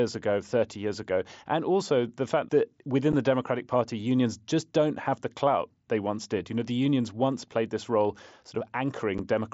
years ago, 30 years ago. And also the fact that within the Democratic Party, unions just don't have the clout they once did. You know, the unions once played this role, sort of anchoring